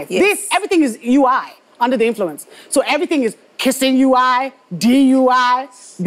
Yes. This, everything is UI under the influence. So everything is kissing UI, DUI,